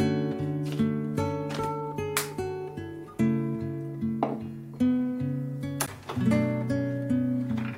you